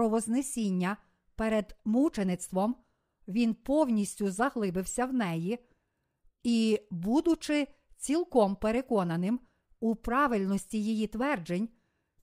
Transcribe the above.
Вознесіння перед мучеництвом, він повністю заглибився в неї і, будучи цілком переконаним у правильності її тверджень,